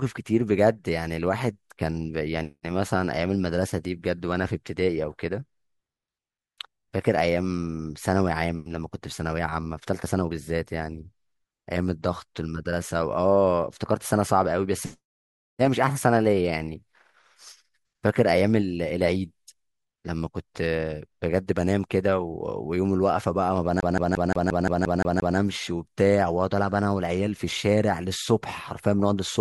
كتير بجد يعني الواحد كان ب- يعني مثلا أيام المدرسة دي بجد وأنا في ابتدائي أو كده فاكر ايام ثانوي عام لما كنت في ثانويه عامه في ثالثه ثانوي بالذات يعني ايام الضغط المدرسه واه افتكرت سنه صعبه قوي بس هي مش احسن سنه ليا يعني فاكر ايام ال- العيد لما كنت آه، بجد بنام كده و- ويوم الوقفه بقى ما بنامش وبتاع واقعد العب انا والعيال في الشارع للصبح حرفيا بنقعد